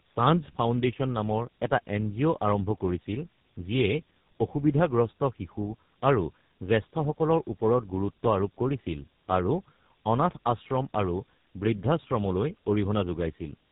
Sanjh foundation নামৰ এটা N G O আৰম্ভ কৰিছিল যিয়ে অসুবিধাগ্ৰস্ত শিশু আৰু জ্যেষ্ঠসকলৰ ওপৰত গুৰুত্ব আৰোপ কৰিছিল, আৰু অনাথ আশ্ৰম আৰু বৃদ্ধাশ্ৰমলৈ অৰিহণা যোগাইছিল।